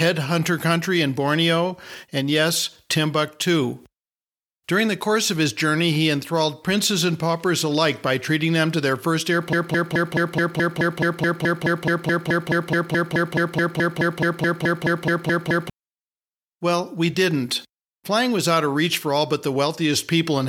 headhunter country in Borneo, and yes, Timbuktu. During the course of his journey, he enthralled princes and paupers alike by treating them to their first airplane Well, we didn't. Flying was out of reach for all but the wealthiest people in